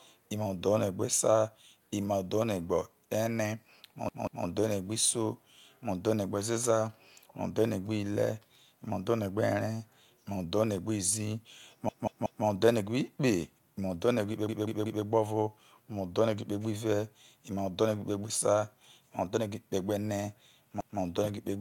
imaudho̱ne̱ gbesa, imaudho̱negbene, imaudho̱negbisoi, imaudho̱negbezeza, imaudho̱ne̱gbibre̱, imaudo̱ne̱gberee, imaudho̱ne̱gbizii, imaudho̱ne̱ gbikpe, imaudhone gbeikpegbo̱vo̱, imaudho̱ne̱ gbeikpegbive̱, imaudho̱ne̱ gbeikpegbesa, imaudho̱ne̱ gbeikpegbene, imaudho̱ne̱gbeikpegbisoi,